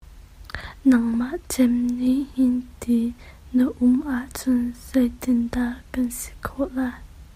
Nangmah cem nih hi ti na um ahcun zei tin dah kan si khawh lai.